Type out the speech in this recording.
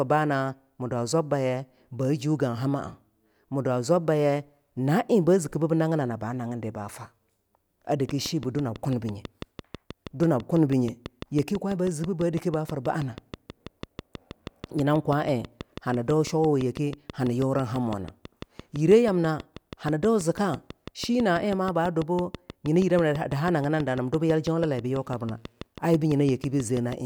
baana mi dwa zwabbaye ba ju gah hamami dwa zwabbaye baju gah hamami zwabbaaye na en ba ziki bu naginana bahagin dibeh fa a dake shibe dunab kunbi yake kwa wnba zibibe dake ba nagina nii da na dwa a fir bana nyinan kwaen hani dau zika zhina en ma ba duebu nyina yire yamma daha nagina nii dana dwa bi yal jolaye bii yu kabirina ai bu nyina yiri yamm daha nagina nida na dwa bii yal jolaye bi yo kabrina ai bi nyina yake bii ze na